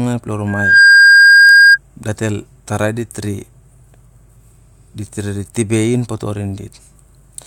on ep long rumai. Dat el, ep tarai dit re, dit rere tibe i an potor ria dit.